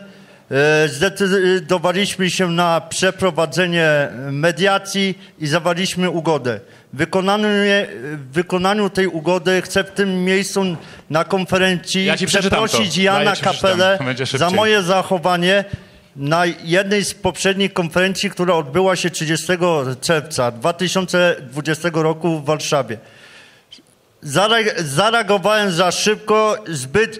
E, zdecydowaliśmy się na przeprowadzenie mediacji i zawarliśmy ugodę. w wykonaniu tej ugody chcę w tym miejscu na konferencji ja przeprosić Jana ja Kapelę za moje zachowanie, na jednej z poprzednich konferencji, która odbyła się 30 czerwca 2020 roku w Warszawie. Zareagowałem za szybko, zbyt